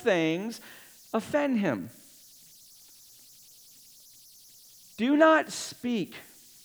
things offend him. Do not speak,